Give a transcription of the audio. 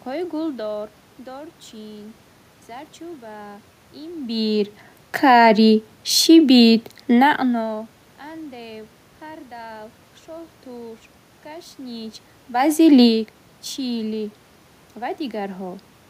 Баргҳои гулдор, дорчин, зардчӯба, имбир, карри, шибит, наъно, андев, ҳардал, шоҳтурш, кашнич, базилик, чилӣ ва дигарҳо.